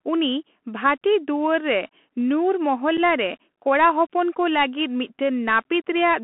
ᱩᱱᱤ ᱵᱷᱟᱴᱤ ᱫᱩᱭᱟᱹᱨᱨᱮ ᱱᱩᱨ ᱢᱚᱦᱚᱞᱞᱟᱨᱮ ᱠᱚᱲᱟ ᱦᱚᱯᱚᱱ ᱠᱚ ᱞᱟᱹᱜᱤᱫ ᱢᱤᱫᱴᱟᱝ ᱱᱟᱯᱤᱛ ᱨᱮᱭᱟᱜ